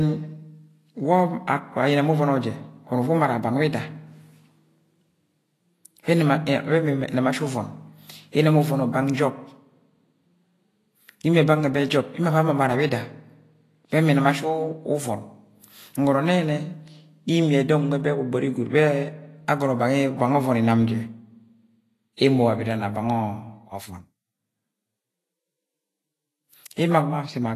dẹn wọ inan uvono jẹ ufu umara bang bida bẹ ẹma inam ashi uvọn, inam uvọnọ bang, jọp ga imiẹ bang nwẹ bẹ jọp emo afa amamara biida bẹ ẹma inam ashii uvọn ngọnọ nne yẹnẹ imiẹ dọng nwe be gwud bẹ agọnọ bang ọvọn inam je emo abere nang na bang ọvọn, ema